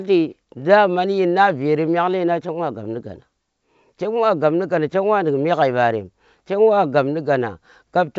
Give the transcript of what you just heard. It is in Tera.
nyimalti daman yinanje verem yang lendang chem wa gap ni gana hana chem wa dik me ghai ɓarem chem wa gap ni gana, gap ti